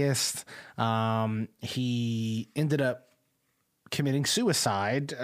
Um, he ended up committing suicide